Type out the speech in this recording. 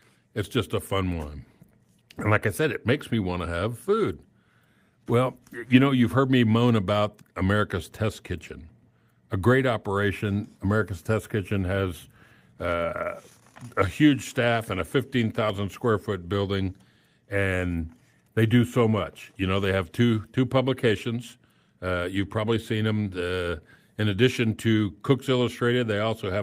it's just a fun wine. And like I said, it makes me want to have food. Well, you know, you've heard me moan about America's Test Kitchen, a great operation. America's Test Kitchen has uh, a huge staff and a 15,000 square foot building, and they do so much. You know, they have two two publications. Uh, you've probably seen them. Uh, in addition to Cooks Illustrated, they also have